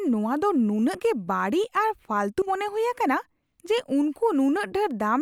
ᱱᱚᱶᱟ ᱫᱚ ᱱᱩᱱᱟᱹᱜ ᱜᱮ ᱵᱟᱹᱲᱤᱡ ᱟᱨ ᱯᱷᱟᱹᱞᱛᱩ ᱢᱚᱱᱮ ᱦᱩᱭ ᱟᱠᱟᱱᱟ ᱡᱮ ᱩᱱᱠᱩ ᱱᱩᱱᱟᱹᱜ ᱰᱷᱮᱨ